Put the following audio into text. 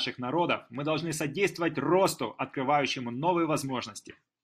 наших народов мы должны содействовать росту, открывающему новые возможности.